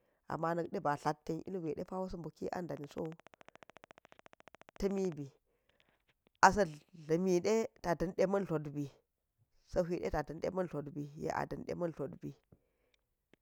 amma na̱kɗe a tlat ten ilgwai sa boki an ɗani so, ta̱mibi, asa̱ tlamiɗe ta ɗande man tlatbi yek a ɗanɗe man tlatbi,